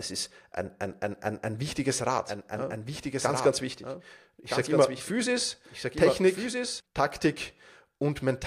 es ist ein, ein, ein, ein wichtiges Rad. Ja? Ganz, ganz wichtig. Ich sage immer, Physis, Technik, Taktik und